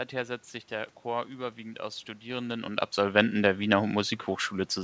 Seither setzt sich der Chor überwiegend aus Studierenden und Absolventen der Wiener Musikhochschule